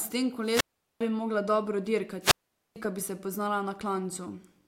s tem bi mogla dobro dirkati, razlika bi se poznala na klancu.